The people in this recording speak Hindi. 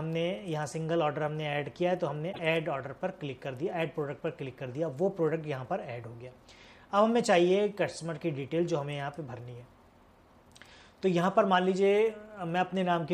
हमने यहाँ सिंगल ऑर्डर हमने ऐड किया है तो हमने ऐड ऑर्डर पर क्लिक कर दिया ऐड प्रोडक्ट पर क्लिक कर दिया वो प्रोडक्ट यहाँ पर ऐड हो गया अब हमें चाहिए कस्टमर की डिटेल जो हमें यहाँ पर भरनी है तो यहाँ पर मान लीजिए मैं अपने नाम की